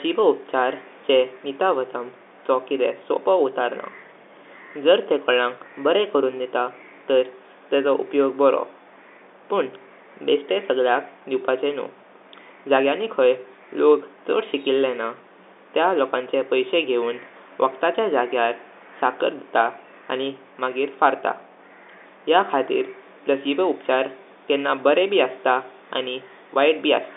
Placebo उपचार चे नीतितांव चो किदे सोपे उत्तर ना। जर तेह कोणाक बरे करून दीता त्र तज्जो उपयोग बरो। पुण बेश्टे सगळ्यक दिवपाचे न्हु। जाण्ग्यानी खाई लोक चड शिकिले ना, त्या लोकांच्या पैसे घेऊन वक्ताच्या जाग्यर साकार दीता आनी मगीर फर्ता। या खातीर प्लासेबो उपचार कन्ना बरे भी अस्तां आनी वैत भी अस्तां।